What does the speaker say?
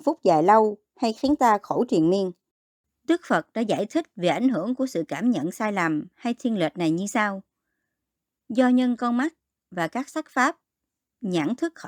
phúc dài lâu hay khiến ta khổ triền miên. Đức Phật đã giải thích về ảnh hưởng của sự cảm nhận sai lầm hay thiên lệch này như sau. Do nhân con mắt và các sắc pháp, nhãn thức khởi